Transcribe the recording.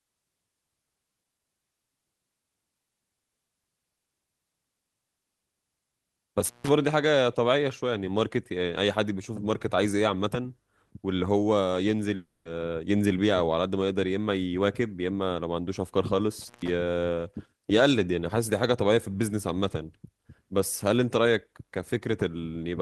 بس برضه دي حاجة طبيعية شوية يعني الماركت يعني أي حد بيشوف الماركت عايز إيه عامة واللي هو ينزل ينزل بيه أو على قد ما يقدر يا إما يواكب يا إما لو ما عندوش أفكار خالص يقلد يعني حاسس دي حاجة طبيعية في البيزنس عامة بس هل أنت رأيك كفكرة ال... يبقى